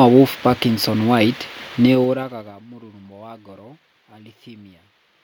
wa Wolff Parkinson White nĩ ũragaga mũrurumo wa ngoro (arrhythmia).